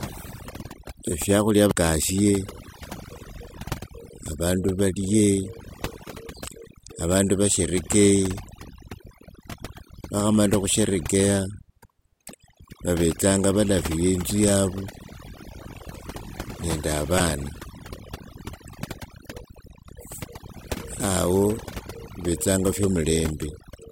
eshakhulia vakashie, avandu valie avandu vasherekee, nivakhamala khusherekea vavetsamga valafie yinsu yavo nende avana, awo fuvetsanga fwo mulembe.